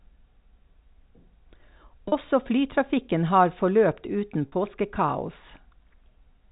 Også flytrafikken har forløpt uten påskekaos.